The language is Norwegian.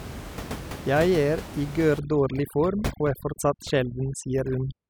- Jeg er i gørrdårlig form og er fortsatt skjelven, sier hun.